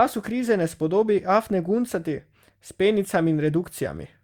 času krize ne spodobi afne guncati s penicami in redukcijami.